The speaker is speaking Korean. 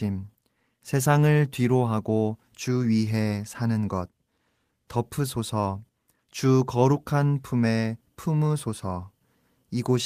세상을 뒤로하고 주 위에 사는 것, 덮으소서, 주 거룩한 품에 품으소서, 이곳이